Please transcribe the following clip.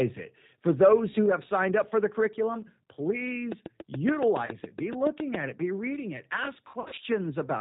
it. For those who have signed up for the curriculum, please utilize it. Be looking at it, be reading it, ask questions about